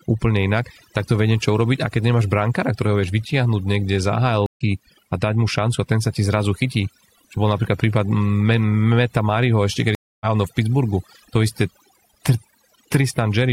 úplne inak, tak to vie niečo urobiť. A keď nemáš brankára, ktorého vieš vytiahnuť niekde za HLky a dať mu šancu a ten sa ti zrazu chytí, čo bol napríklad prípad Meta Mariho ešte kedy dávno v Pittsburghu, to isté Tristan Jerry,